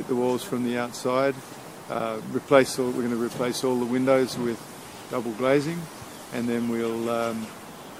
the walls from the outside. Uh, replace all, we're going to replace all the windows with double glazing and then we'll um,